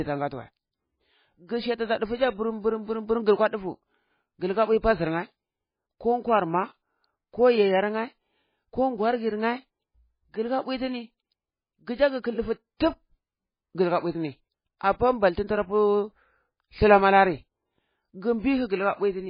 zata gati weh ga heti atah dufu burum burum ga laha bwi pazir neh ko nkwar mah ko yayar neh ko nwargir neh ga lehah bwi tini gaza ga kilhr dufu ga leha bwi tini apa mbal ti tantara pu ga mbihi ga leha bwi tini